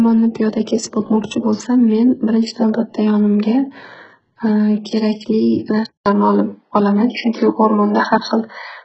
o'rmonni piyoda kesib o'tmoqchi bo'lsam men. Birinchi navbatda yonimga kerakli narsalarni olaman. Chunki o'rmonda har xil